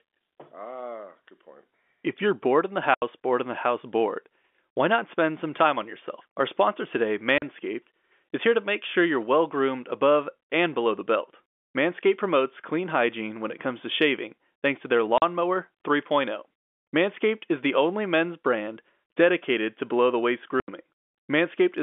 Ah, good point. If you're bored in the house, bored in the house, bored, why not spend some time on yourself? Our sponsor today, Manscaped, is here to make sure you're well groomed above and below the belt. Manscaped promotes clean hygiene when it comes to shaving, thanks to their lawnmower 3.0. Manscaped is the only men's brand dedicated to below the waist grooming. Manscaped